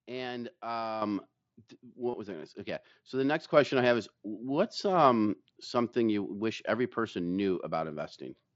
and um what was i going to say okay so the next question i have is what's um something you wish every person knew about investing